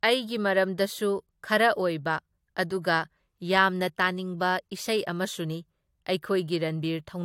ꯑꯩꯒꯤ ꯃꯔꯝꯗꯁꯨ ꯈꯔ ꯑꯣꯏꯕ ꯑꯗꯨꯒ ꯌꯥꯝꯅ ꯇꯥꯅꯤꯡꯕ ꯏꯁꯩ ꯑꯃꯁꯨꯅꯤ ꯑꯩꯈꯣꯏꯒꯤ ꯔꯟꯕꯤꯔ